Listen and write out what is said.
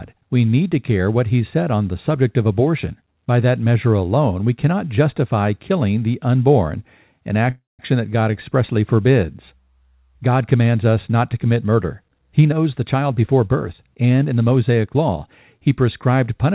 we need to care what he said on the subject of abortion. By that measure alone, we cannot justify killing the unborn, an action that God expressly forbids. God commands us not to commit murder. He knows the child before birth, and in the Mosaic Law, he prescribed